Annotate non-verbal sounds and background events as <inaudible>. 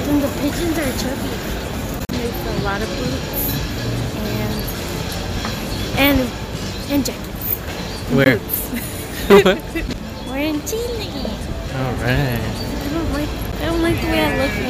the pigeons are chubby, make a lot of boots and and jackets. And Where? <laughs> We're in Chile. All right. I don't like I don't like the way I